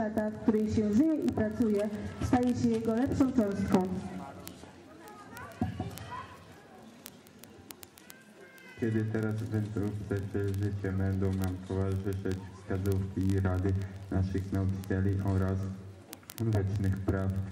świata, w której się żyje i pracuje, staje się jego lepszą cząstką. Kiedy teraz wędrówce czy życie będą nam towarzyszyć wskazówki i rady naszych nauczycieli oraz wiecznych praw